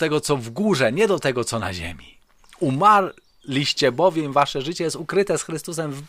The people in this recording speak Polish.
tego, co w górze, nie do tego, co na ziemi. Umarliście bowiem, wasze życie jest ukryte z Chrystusem w